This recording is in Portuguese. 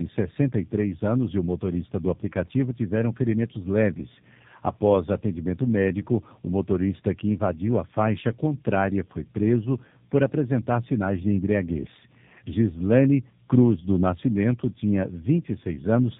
63 anos, e o motorista do aplicativo tiveram ferimentos leves. Após atendimento médico, o motorista que invadiu a faixa contrária foi preso por apresentar sinais de embriaguez. Gislane Cruz do Nascimento tinha 26 anos,